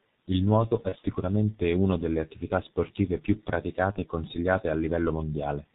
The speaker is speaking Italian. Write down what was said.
Il nuoto è sicuramente uno delle attività sportive più praticate e consigliate a livello mondiale.